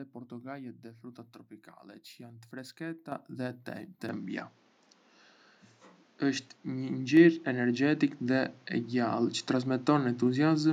portokallet dhe frutat tropikale, çë janë të freskëta dhe të ëmbla. Është një ngjyrë energjike dhe e gjallë çë transmeton entuziazëm